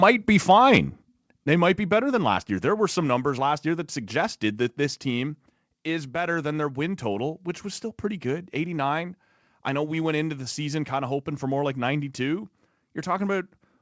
might be fine. They might be better than last year. There were some numbers last year that suggested that this team is better than their win total, which was still pretty good, 89. I know we went into the season kind of hoping for more like 92. You're talking about